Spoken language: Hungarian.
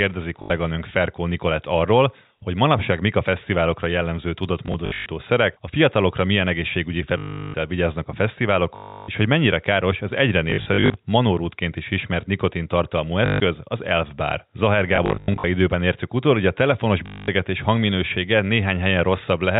kérdezi kolléganőnk Ferkó Nikolett arról, hogy manapság mik a fesztiválokra jellemző tudatmódosító szerek, a fiatalokra milyen egészségügyi felügyelettel vigyáznak a fesztiválokon, és hogy mennyire káros az egyre népszerűbb, manórútként is ismert nikotin tartalmú eszköz, az elfbár. Zaher Gábort munkaidőben értük utol, hogy a telefonos beszélgetés hangminősége néhány helyen rosszabb lehet,